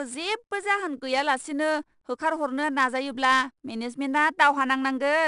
जेबो जाहोन गैयालासेनो होखारहरनो नाजायोब्ला मेनेजमेन्टआ दावहा नांनांगोन।